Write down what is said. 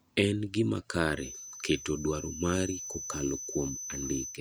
En gima kare keto dwaro mari kokalo kuom andike.